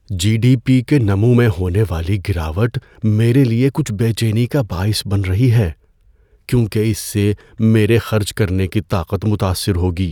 جی D P کے نمو میں ہونے والی گراوٹ میرے لیے کچھ بے چینی کا باعث بن رہی ہے کیونکہ اس سے میرے خرچ کرنے کی طاقت متاثر ہوگی۔